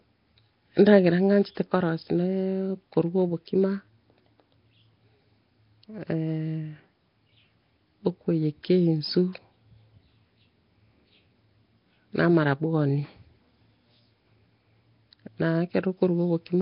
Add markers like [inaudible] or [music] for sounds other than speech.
Endagera ing'anchete korosia, nee okoruga obokima [hesitation] okoiyeka enswe na amarabwoni. Na ekero okoruga obokima,